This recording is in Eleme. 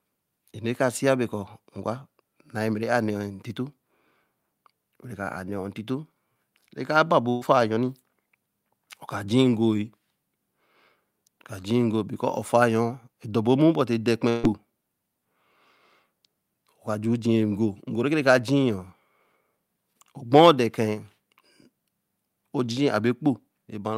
nɛka si a be kɔ ngwa nāi mɛrɛ' a nɛɛ' ɔ̃ ntito were ka'a nɛɛ ɔ̃'ɔ̃ ntito, nɛkaba ebofaa anyɔni, ɔkajii ngoe, kaji ngo because) ofaa yɔ̃ɔ dɔ ebo mmu bɔti edɔ ɛkpā ekpo. Waju jii ngo, ngo, rɛ kɛra kajiiɔ̃ gɔɔ dɛkɛɛ woojii' a boekpo